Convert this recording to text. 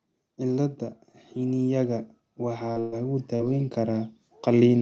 cilada xininyaga waxaa lagu daweyn karaa qalliin.